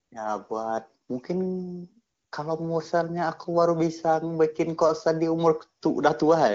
ya buat mungkin kalau misalnya aku baru bisa bikin kosan di umur tu, udah tua ya